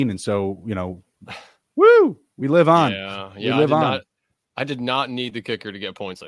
Keenan. So, you know, woo, we live on. Yeah, we yeah. I did, not, I did not need the kicker to get points there.